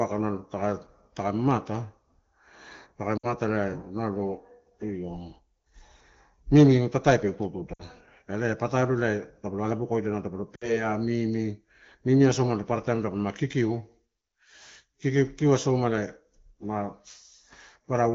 uwaka kai mamata nalo io mimi tatai pe utu utuiau ela ia patalo en taka lo alobokodia nalo pea, mimi, mimi asoma paparataim dopalama kikiu. Kikiu asoma ela ma, papara